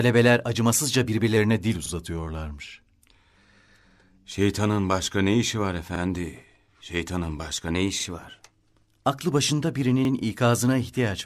Talebeler acımasızca birbirlerine dil uzatıyorlarmış. Şeytanın başka ne işi var efendi? Şeytanın başka ne işi var? Aklı başında birinin ikazına ihtiyaç